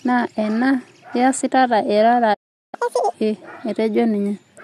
Naa ena iyasitata irara ACEA," Etejo ninye.